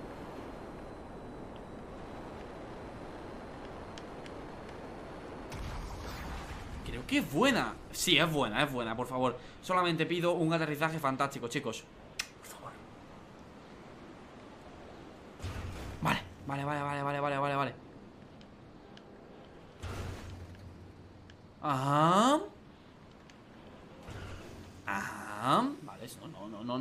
¡Qué buena! Sí, es buena, es buena, por favor. Solamente pido un aterrizaje fantástico, chicos. Por favor. Vale, vale, vale, vale, vale, vale, vale, vale. Ajá. Ajá. Vale, no, no, no,